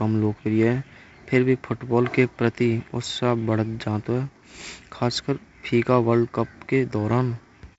कम लोकप्रिय हैं। फिर भी फुटबॉल के प्रति वा सब बढ़ जातो है। खासकसर फीफा वर्ल्ड कप के दौरान